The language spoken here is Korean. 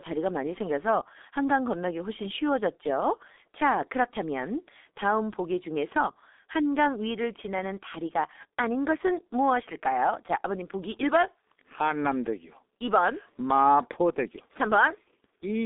다리가 많이 생겨서 한강 건너기 훨씬 쉬워졌죠. 자, 그렇다면 다음 보기 중에서 한강 위를 지나는 다리가 아닌 것은 무엇일까요? 자, 아버님 보기 1번 한남대교. 2번. 마포대교. 3번.